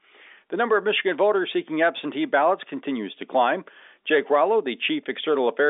The number of Michigan voters seeking absentee ballots continues to climb. Jake Rollow, the chief external affairs